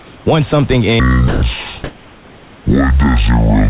once something ends, what does it really